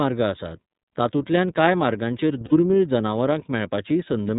मार्ग आसात, तातूंतल्या कांय मार्गांचेर दुर्मिळ जनावरांक मेळपाचीय संद